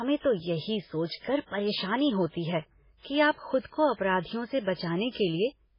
हमें तो यही सोचकर परेशानी होती है कि आप खुद को अपराधियों से बचाने के लिए